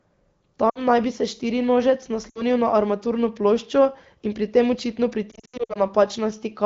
Tam naj bi se štirinožec naslonil na armaturno ploščo in pri tem očitno pritisnil na napačna